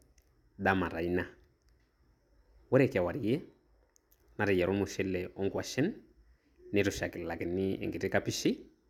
dama taa ina. Ore kewarie, nateyiara ormushele o nkwashen, neitushulakini enkiti kapishi